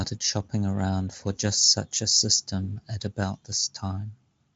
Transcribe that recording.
shopping around for just such a system at about this time.